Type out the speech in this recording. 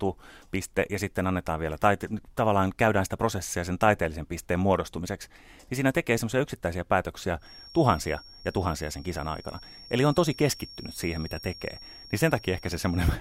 piste, ja sitten annetaan vielä, taite- tavallaan käydään sitä prosessia sen taiteellisen pisteen muodostumiseksi, niin siinä tekee semmoisia yksittäisiä päätöksiä tuhansia ja tuhansia sen kisan aikana. Eli on tosi keskittynyt siihen, mitä tekee. Niin sen takia ehkä se semmoinen